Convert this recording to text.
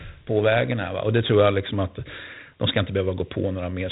på vägen här. Va? Och det tror jag liksom att de ska inte behöva gå på några mer sådana